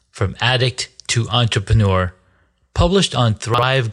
From Addict to Entrepreneur, published on